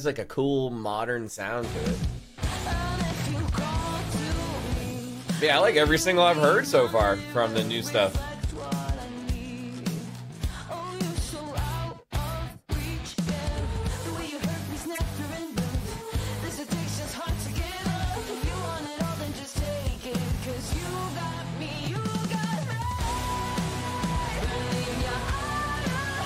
like a cool modern sound to it. yeah, I like every single I've heard so far from the new stuff.